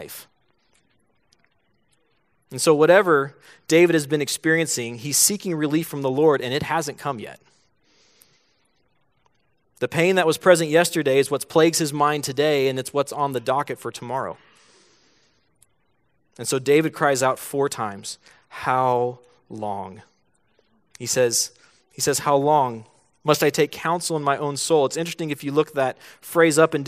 life. And so whatever David has been experiencing, he's seeking relief from the Lord and it hasn't come yet. The pain that was present yesterday is what plagues his mind today and it's what's on the docket for tomorrow. And so David cries out four times, How long? He says, he says, How long must I take counsel in my own soul? It's interesting if you look that phrase up in